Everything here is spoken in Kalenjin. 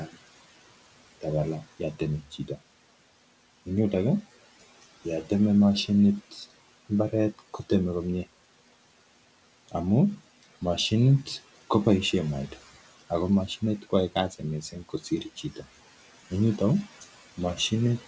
chang tabala yo temei chito ing yutok yo temei mashinit mbaret kotemei komie amu mashinit koboishe muaita ako mashinit koyoe kasi mising kosir chito eng yuto moshinit